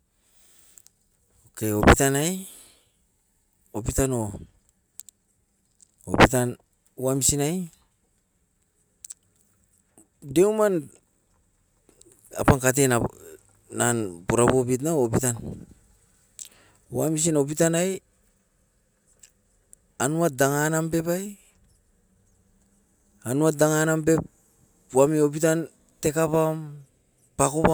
Opitan ai opitan nou, opitan wamsin nai deuman apan katena nan purapupit na opitan. Wamsin opitan nai panuat danga nam pep ai, anuat dangan nam pep wami opitan tekapaum, pako